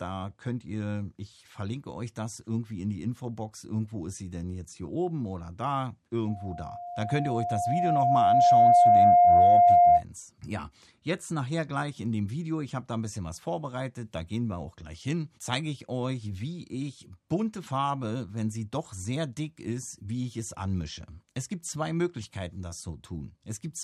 da könnt ihr, ich verlinke euch euch das irgendwie in die Infobox. Irgendwo ist sie denn jetzt hier oben oder da, irgendwo da. Da könnt ihr euch das Video nochmal anschauen zu den Raw Pigments. Ja, jetzt nachher gleich in dem Video, ich habe da ein bisschen was vorbereitet, da gehen wir auch gleich hin, zeige ich euch, wie ich bunte Farbe, wenn sie doch sehr dick ist, wie ich es anmische. Es gibt zwei Möglichkeiten, das zu tun. Es gibt